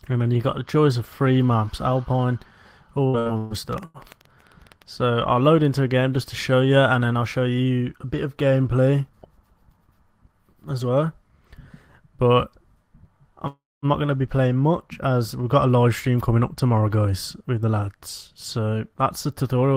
And then you have got the choice of three maps, Alpine, all them other stuff. So I'll load into a game just to show you and then I'll show you a bit of gameplay as well. But I'm not going to be playing much as we've got a live stream coming up tomorrow, guys, with the lads. So that's the tutorial